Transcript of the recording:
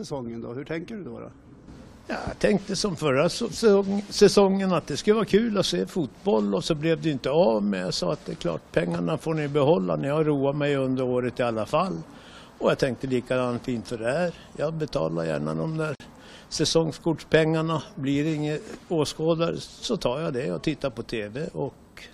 säsongen då? Hur tänker du då? då? jag tänkte som förra säsongen att det skulle vara kul att se fotboll och så blev det inte av men jag sa att det är klart pengarna får ni behålla Ni har roat mig under året i alla fall. Och jag tänkte likadant inför det här. Jag betalar gärna de där säsongskortspengarna. Blir det ingen åskådare så tar jag det och tittar på TV och